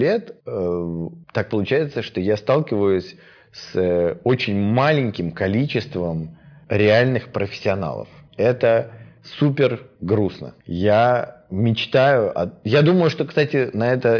лет э, так получается, что я сталкиваюсь с э, очень маленьким количеством реальных профессионалов. Это супер грустно. Я мечтаю... О... Я думаю, что, кстати, на это